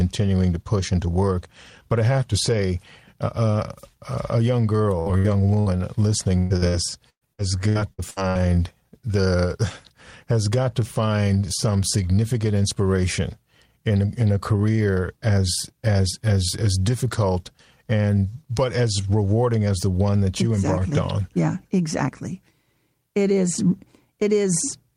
continuing to push and to work. But I have to say, uh, a young girl or young woman listening to this has got to find the has got to find some significant inspiration in in a career as as as as difficult and but as rewarding as the one that you exactly. embarked on. Yeah, exactly. It is it is